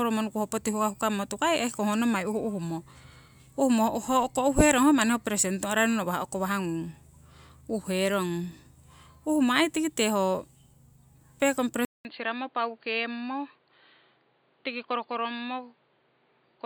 moromonuku ho poti hukahukammo tuku ai ehkong ho nommai uhuhumo, uhumo hoko uhuherong manni ho present no'rano ngawah ukowahngung uhuherong. Uhumo ai tikite ho pekong present siramo paukemmo, tiki korokorommo,